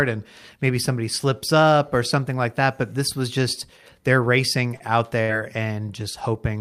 and maybe somebody slips up or something like that. But this was just they're racing out there and just hoping